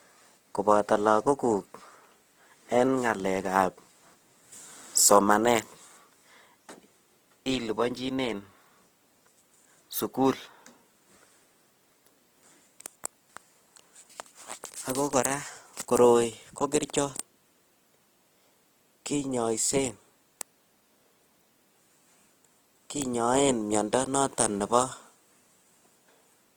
koboto lokokuk en ng'alekab somanet ilibonjinen sukul, ak ko kora koroi ko kerichot, kinyoisen kinyoen miondo noton nebo